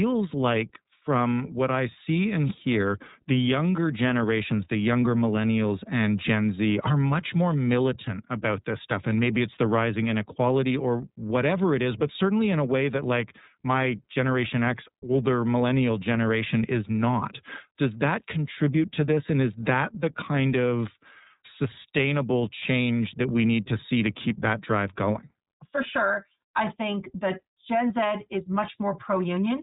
feels like, from what I see and hear, the younger generations, the younger millennials and Gen Z, are much more militant about this stuff. And maybe it's the rising inequality or whatever it is, but certainly in a way that, like, my Generation X older millennial generation is not. Does that contribute to this? And is that the kind of sustainable change that we need to see to keep that drive going? For sure. I think that Gen Z is much more pro union